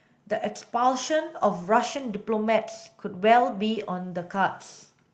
the expulsion of Russian diplomats could well be on the cards